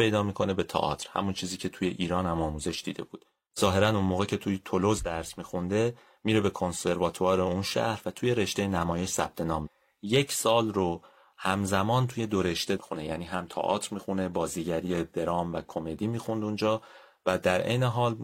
پیدا میکنه به تئاتر همون چیزی که توی ایران هم آموزش دیده بود ظاهرا اون موقع که توی تولوز درس میخونده میره به کنسرواتوار اون شهر و توی رشته نمایش ثبت نام یک سال رو همزمان توی دورشته میخونه یعنی هم تئاتر میخونه بازیگری درام و کمدی میخوند اونجا و در عین حال